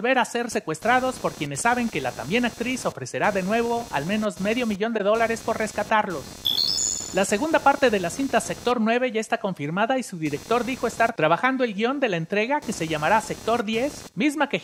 volver a ser secuestrados por quienes saben que la también actriz ofrecerá de nuevo al menos medio millón de dólares por rescatarlos. La segunda parte de la cinta Sector 9 ya está confirmada y su director dijo estar trabajando el guión de la entrega que se llamará Sector 10, misma que